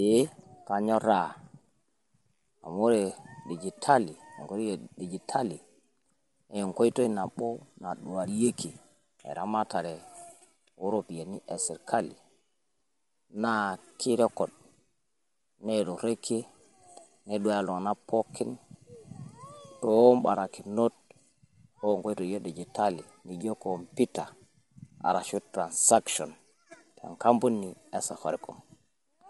Eeh kaanyoraa, amu ore dijitali enkoitei edijitali enkoitoi nabo naaduareki eramatare o ropiani esirkali, naa kerekod neerorike needua iltung'anak pookin toobarakinot onkoitoi edijitali nijoo kompuyta arashuu transaction te kampunii e safarikom.